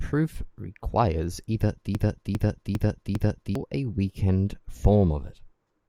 proof requires either the or a weakened form of it.